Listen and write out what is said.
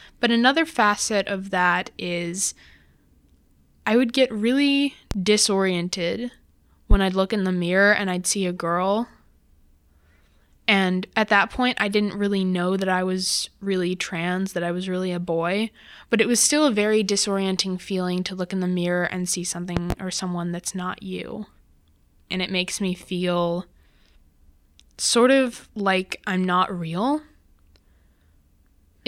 But another facet of that is I would get really disoriented when I'd look in the mirror and I'd see a girl. And at that point, I didn't really know that I was really trans, that I was really a boy. But it was still a very disorienting feeling to look in the mirror and see something or someone that's not you and it makes me feel sort of like I'm not real. It